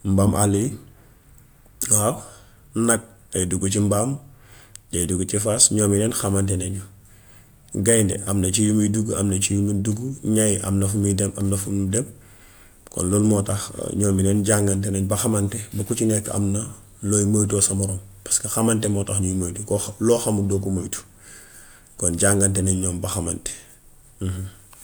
mbaam àll yi waaw. Nag day duggu ci mbaam, day duggu ci fas, ñoomu neen xamante nañ. Gaynde am na ci yu muy duggu, am na ci yum dul duggu, ñay am na fu muy dem, am na fum dul dem. Loolu moo tax ñoomi neen jàngante nañ ba xamante ba ku ci nekk am na looy moytoo sa moroom paska xamante moo tax ñuy moytu. Koo loo xamut doo ko moytu. Kon jàngante nañ ñoom ba xamante.